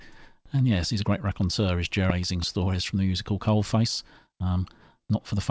And yes, he's a great raconteur, is Gerald. raising stories from the musical Coalface. Um, not for the